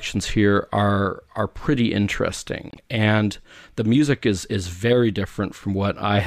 here are are pretty interesting, and the music is is very different from what I